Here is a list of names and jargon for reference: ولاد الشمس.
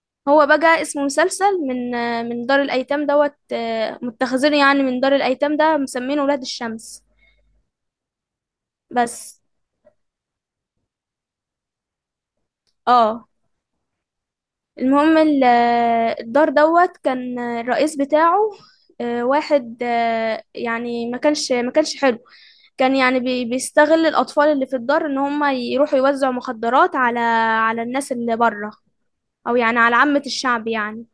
هو بقى اسمه مسلسل من آه، من دار الايتام دوت آه، متخذين يعني من دار الايتام ده مسمينه ولاد الشمس بس اه المهم ال- آه، الدار دوت كان الرئيس بتاعه آه، واحد آه، يعني ما كانش ما كانش حلو كان يعني بي- بيستغل الاطفال اللي في الدار ان هم يروحوا يوزعوا مخدرات على على الناس اللي بره او يعني على عامة الشعب يعني